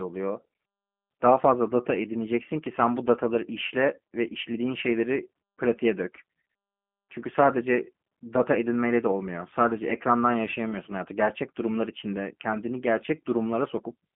oluyor. Daha fazla data edineceksin ki sen bu dataları işle ve işlediğin şeyleri pratiğe dök. Çünkü sadece data edinmeyle de olmuyor. Sadece ekrandan yaşayamıyorsun hayatı. Gerçek durumlar içinde kendini gerçek durumlara sokup